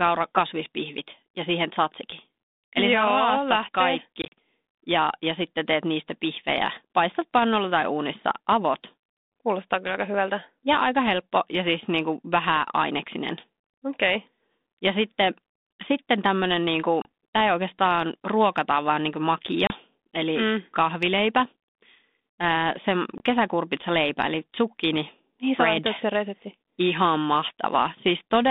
kasvispihvit ja siihen satsikin. Eli Joo, sä raastat lähtee. kaikki ja, ja sitten teet niistä pihvejä. Paistat pannolla tai uunissa, avot. Kuulostaa kyllä aika hyvältä. Ja aika helppo ja siis niin kuin vähän aineksinen. Okei. Okay. Ja sitten, sitten tämmöinen, niin tämä ei oikeastaan ruokata, vaan niin kuin makia, eli mm. kahvileipä. Ää, se kesäkurpitsaleipä, eli zucchini Niin sä se resepti. Ihan mahtavaa. Siis todella